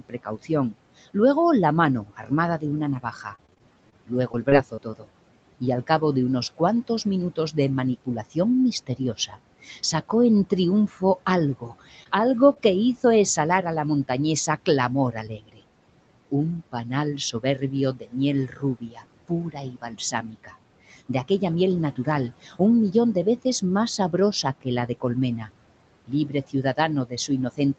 precaución, luego la mano armada de una navaja, luego el brazo todo y al cabo de unos cuantos minutos de manipulación misteriosa, sacó en triunfo algo, algo que hizo exhalar a la montañesa clamor alegre. Un panal soberbio de miel rubia, pura y balsámica, de aquella miel natural, un millón de veces más sabrosa que la de colmena, libre ciudadano de su inocente